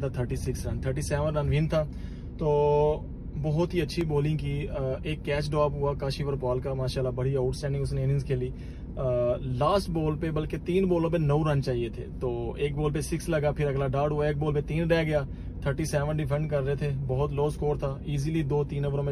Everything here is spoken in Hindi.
था 36 रन 37 रन विन था तो बहुत ही अच्छी बॉलिंग की एक कैच ड्रॉप हुआ काशीवर बॉल का माशाल्लाह बड़ी आउटस्टैंडिंग उसने इनिंग्स खेली लास्ट बॉल पे बल्कि तीन बॉलों पे नौ रन चाहिए थे तो एक बॉल पे सिक्स लगा फिर अगला डाउट हुआ एक बॉल पे तीन रह गया थर्टी सेवन डिफेंड कर रहे थे बहुत लो स्कोर था इजिली दो तीन ओवरों में